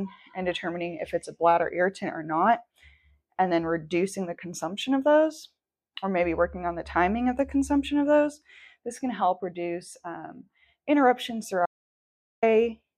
and determining if it's a bladder irritant or not, and then reducing the consumption of those, or maybe working on the timing of the consumption of those. This can help reduce um, interruptions throughout day